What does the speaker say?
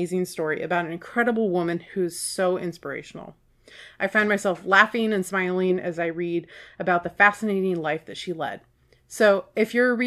amazing story about an incredible woman who's so inspirational. I found myself laughing and smiling as I read about the fascinating life that she led. So, if you're a